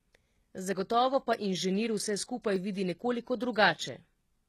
Zagotovo pa inženir vse skupaj vidi nekoliko drugače!